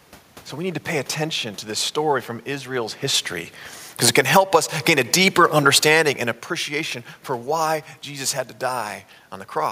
So we need to pay attention to this story from Israel's history because it can help us gain a deeper understanding and appreciation for why Jesus had to die on the